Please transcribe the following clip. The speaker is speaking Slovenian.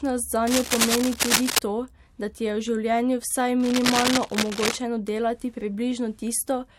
zanjo pomeni tudi to, da ti je v življenju vsaj minimalno omogočeno delati približno tisto,